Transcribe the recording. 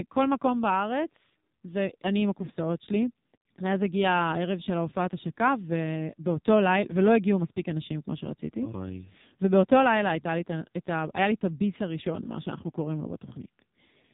וכל מקום בארץ, ואני עם הקופסאות שלי. ואז הגיע הערב של ההופעת השקה, ובאותו לילה, ולא הגיעו מספיק אנשים כמו שרציתי. אוי. ובאותו לילה הייתה לי את ה, היה לי את הביס הראשון, מה שאנחנו קוראים לו בתוכנית.